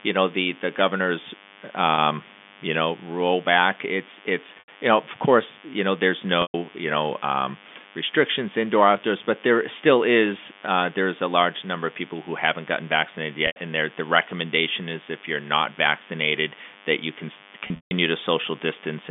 you know the the governor's. Um, you know rollback it's it's you know of course you know there's no you know um, restrictions indoor outdoors but there still is uh, there's a large number of people who haven't gotten vaccinated yet and there the recommendation is if you're not vaccinated that you can continue to social distance